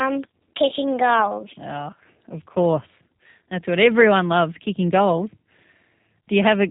kicking goals. Oh, of course. That's what everyone loves, kicking goals. Do you have a,